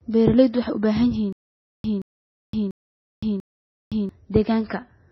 Beeralayda waxay u baahan yihiin deegaanka.